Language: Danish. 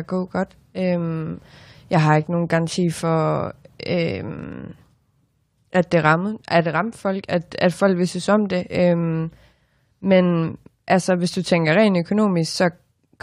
gå godt. Øhm, jeg har ikke nogen garanti for, øhm, at det rammer, at det rammer folk, at, at folk vil synes om det. Øhm, men altså, hvis du tænker rent økonomisk, så